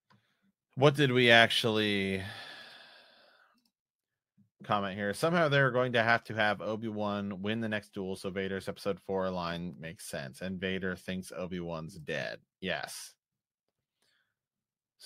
what did we actually comment here. Somehow they're going to have to have Obi Wan win the next duel, so Vader's Episode Four line makes sense, and Vader thinks Obi Wan's dead. Yes.